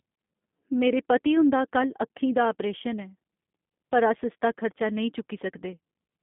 मेरे पति हुंदा कल्ल अक्खी दा आपरेशन ऐ पर अस इसदा खर्चा नेईं चुक्की सकदे।